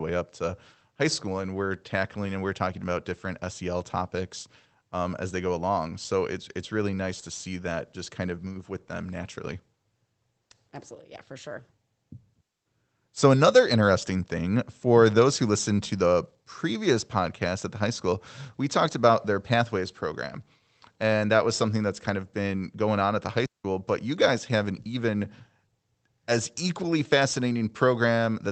way up to high school, and we're tackling and we're talking about different SEL topics um, as they go along. So it's it's really nice to see that just kind of move with them naturally. Absolutely, yeah, for sure. So, another interesting thing for those who listened to the previous podcast at the high school, we talked about their Pathways program. And that was something that's kind of been going on at the high school. But you guys have an even as equally fascinating program